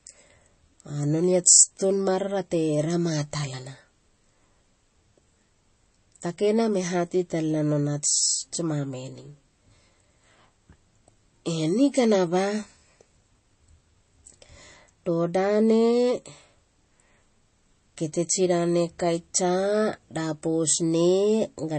ba nonei ats toun marara te rama talana. Takeina me hatei talena nonats mame ni. E nikana oba. do dane. kete tsilane kesa. lapouts ne.